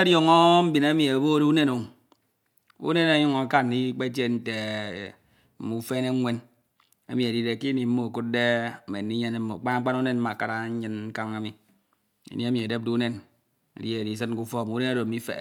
odiono mbin emi obokde unen o. unem onyun aka ndikpetie nte- e mme ufene mwen emi edidie kini mmo okudde e mmo ndiyene mmo kpan kpan une mmakana nnyin nkanemi. ini emi edepde unem edi edisin k'ufok. unem oro mifeheke